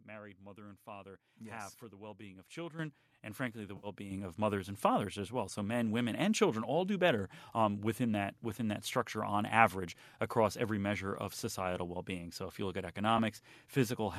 married mother and father, yes. have for the well-being of children and frankly the well-being of mothers and fathers as well. So men, women, and children all do better um, within that within that structure on average across every measure of societal well-being. So if you look at economics, physical